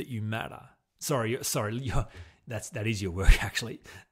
that you matter. Sorry, sorry, your, that's that is your work actually.